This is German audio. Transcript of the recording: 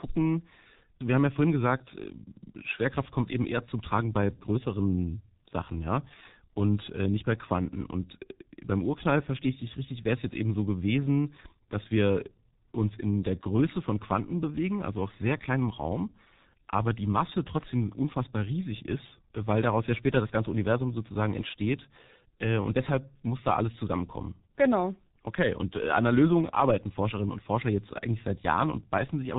gucken, wir haben ja vorhin gesagt, äh, Schwerkraft kommt eben eher zum Tragen bei größeren Sachen, ja, und äh, nicht bei Quanten. Und äh, beim Urknall verstehe ich dich richtig, wäre es jetzt eben so gewesen, dass wir uns in der Größe von Quanten bewegen, also auf sehr kleinem Raum, aber die Masse trotzdem unfassbar riesig ist, weil daraus ja später das ganze Universum sozusagen entsteht. Äh, und deshalb muss da alles zusammenkommen. Genau. Okay, und äh, an der Lösung arbeiten Forscherinnen und Forscher jetzt eigentlich seit Jahren und beißen sich aber